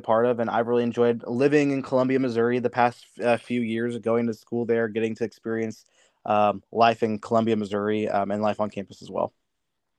part of. And I've really enjoyed living in Columbia, Missouri the past uh, few years, going to school there, getting to experience um, life in Columbia, Missouri, um, and life on campus as well.